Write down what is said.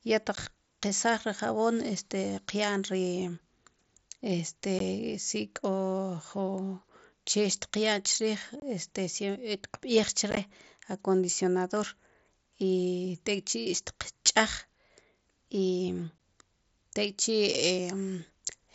ya taq qesaaj ri jabon tqyan ri este si k'o ju che xtiqya'n chriij este siempr tikb'iij chre' acondicionador i tek'chi xteqch'aj i tek'chi